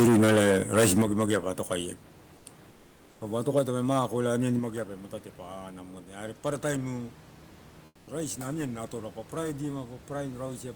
iruina elai rais magemagea pa atokaia, taupa atokaia tepe makoo elai aniani magea pematate pa ana moatae. Aree papara taimu, raisi na aniani na atorol. Pa praimimua parainrausia